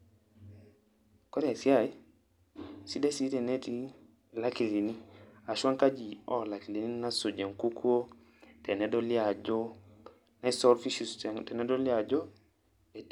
Kore sii ai sidai sii tenetii ilakilini ashu enkaji olakilini nasuj enkukuo tenedoli ajo na solve issues tenedoli ajo